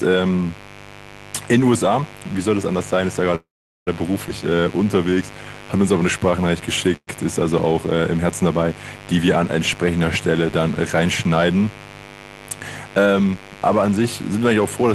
Ähm in den USA. Wie soll das anders sein? Ist da gerade beruflich äh, unterwegs, hat uns aber eine Sprachnachricht geschickt, ist also auch äh, im Herzen dabei, die wir an entsprechender Stelle dann reinschneiden. Ähm, aber an sich sind wir eigentlich auch froh, dass